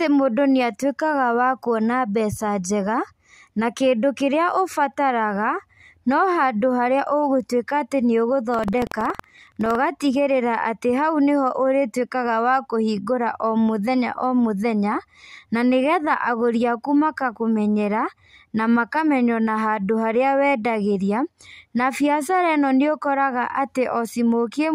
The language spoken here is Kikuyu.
mũndũ nĩatwĩkaga wa kuona mbeca njega na kĩndũ kĩrĩa ũbataraga no handũ harĩa ũgũtwĩka atĩ nĩũgũthondeka na ũgatigĩrĩra atĩ hau nĩho ũrĩtwĩkaga wa kũhingũra o mũthenya o mũthenya na nĩgetha agũri aku makakũmenyera na makamenya ona handũ harĩa wendagĩria na biacara ino nĩũkoraga atĩ o smokie